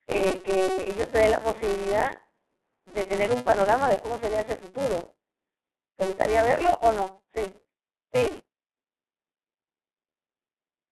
eh, que ellos te den la posibilidad de tener un panorama de cómo sería ese futuro. ¿Te gustaría verlo o no? Sí. Sí,